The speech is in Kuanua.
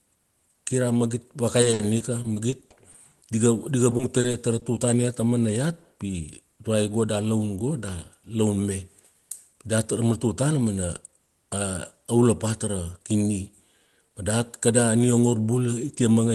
kir a magit vakaian ika, a magit di ga di ga vung taria tara tutana iat amana iat pi bea go da laun go, da laun me. Dat amana tutana amana ulapa tara kini, dat kada niongor bula itie manga